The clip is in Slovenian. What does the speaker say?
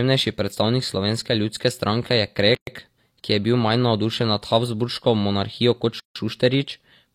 predstavnik Slovenske ljudske stranke je Krek, ki je bil manj navdušen nad Habsburško monarhijo kot Šusteršič,